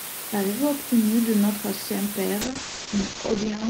Avez-vous obtenu de notre Saint-Père une audience